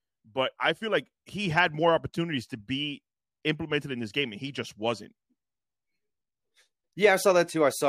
But I feel like he had more opportunities to be implemented in this game, and he just wasn't. Yeah, I saw that too. I saw